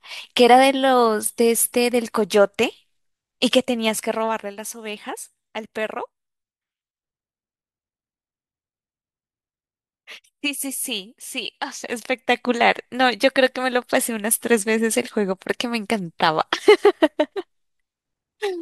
que era de los de este del coyote y que tenías que robarle las ovejas al perro. Sí, sí, sí, sí, o sea, espectacular. No, yo creo que me lo pasé unas tres veces el juego porque me encantaba.